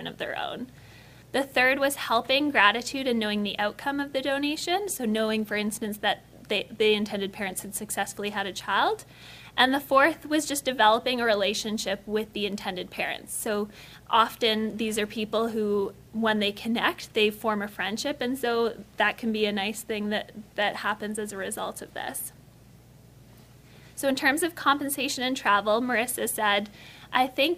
of their own. The third was helping gratitude and knowing the outcome of the donation. So, knowing, for instance, that they, the intended parents had successfully had a child. And the fourth was just developing a relationship with the intended parents. So often these are people who, when they connect, they form a friendship. And so that can be a nice thing that, that happens as a result of this. So, in terms of compensation and travel, Marissa said, I think